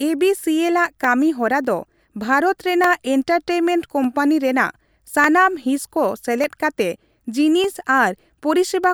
ᱮᱹᱵᱤᱹᱥᱤᱹᱮᱞᱼᱟᱜ ᱠᱟᱹᱢᱤ ᱦᱚᱨᱟ ᱫᱚ ᱵᱷᱟᱨᱚᱛ ᱨᱮᱱᱟᱜ ᱮᱱᱴᱟᱨᱴᱮᱱᱢᱮᱱᱴ ᱠᱳᱢᱯᱟᱱᱤ ᱨᱮᱱᱟᱜ ᱥᱟᱱᱟᱢ ᱦᱤᱸᱥ ᱠᱚ ᱥᱮᱞᱮᱫ ᱠᱟᱛᱮ ᱡᱤᱱᱤᱥ ᱟᱨ ᱯᱚᱨᱤᱥᱮᱵᱟ